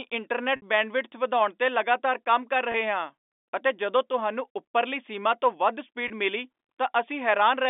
internet bandwidth ਵਧਾਉਣ 'ਤੇ ਲਗਾਤਾਰ ਕੰਮ ਕਰ ਰਹੇ ਹਾਂ ਅਤੇ ਜਦੋਂ ਤੁਹਾਨੂੰ ਉਪਰਲੀ ਸੀਮਾ ਤੋਂ ਵੱਧ ਸਪੀਡ ਮਿਲੀ ਤਾਂ ਅਸੀਂ ਹੈਰਾਨ ਰਹਿ